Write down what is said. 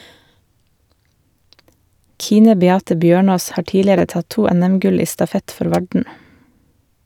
Kine Beate Bjørnås har tidligere tatt to NM-gull i stafett for Varden.